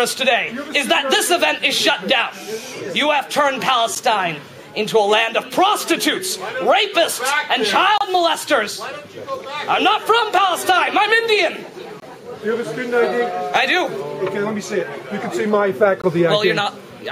today is that this event is shut down. You have turned Palestine into a land of prostitutes, rapists, and child molesters. I'm not from Palestine, I'm Indian. Do you have a student ID? I do. Okay, let me see it. You can see my faculty ID. Well, you're not.